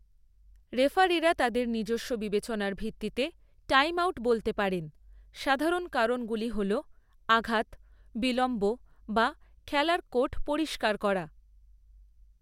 রেফারিরা তাদের নিজস্ব বিবেচনার ভিত্তিতে টাইমআউট বলতে পারেন, সাধারণ কারণগুলি হল আঘাত, বিলম্ব, বা খেলার কোর্ট পরিষ্কার করা।